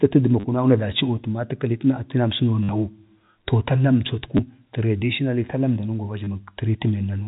tədəmə kunau na daci tinamsəno nawu, əmdootku traditional əmdanangu, tala va jləmək treatment